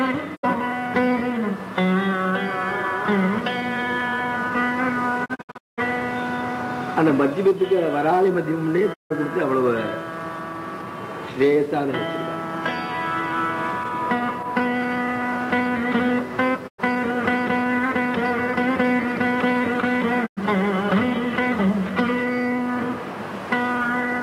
சௌரி மத்தியம்லேயே கொடுத்து அவ்வளவு ஸ்ரேயஸாக வச்சிருக்காங்க